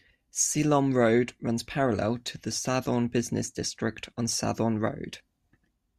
Silom Road runs parallel to the Sathorn business district on Sathon Road.